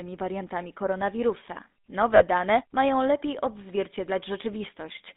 wariantami koronawirusa. Nowe dane mają lepiej odzwierciedlać rzeczywistość,